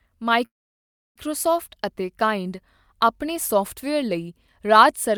Microsoft ਅਤੇ ਕਾਇੰਡ ਆਪਣੇ ਸਾਫਟਵੇਅਰ ਲਈ ਰਾਜ